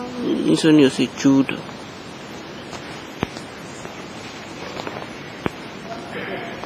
nyiso ni osechudo.